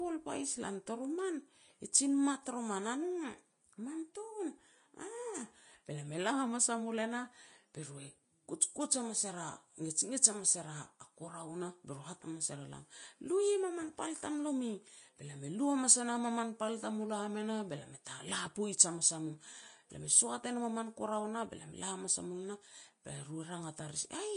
pais lan toroman e jin mat roman a no." Man tun, aah, be lam e la hamas a mul e nah, kuij kuij hamas ngetsngets hamas er a korau nah, be ru hat hamas er elam, "Lu em a min pal tamlomi." Be lam e lu hamas e nam a min pal tamulam e nah, be lam e la poij hamas a mum. Be lam e soat e nam a min korau nah be lam e la hamas a mul e nah, be ru e rangat ar, "Eih,